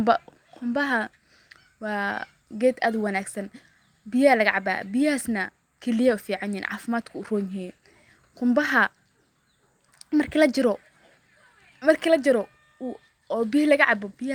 qumbaha waa ged aad uwanaagsan, biya laga cabaa, biyahas na keliyaha ayay u fican yihiin caafimadku oron yehe, qumbaha marki lajaro oo biya laga cabo biyahas